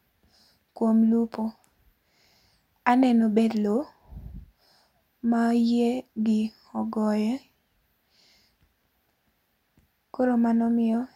kuom lupo. Aneno be loo ma yie gi ogoye koro mano miyo